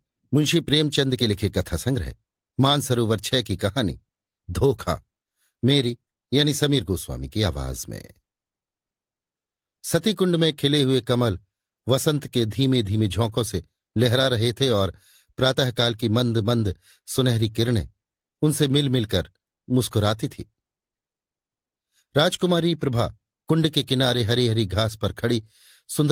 मुंशी प्रेमचंद के लिखे कथा संग्रह मानसरोवर छह की कहानी धोखा मेरी यानी समीर गोस्वामी की आवाज में सती कुंड में खिले हुए कमल वसंत के धीमे धीमे झोंकों से लहरा रहे थे और प्रातःकाल की मंद मंद सुनहरी किरणें उनसे मिल मिलकर मुस्कुराती थी राजकुमारी प्रभा कुंड के किनारे हरी हरी घास पर खड़ी सुंदर